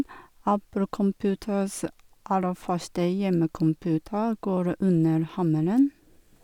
Apple Computers' aller første hjemmecomputer, går under hammeren.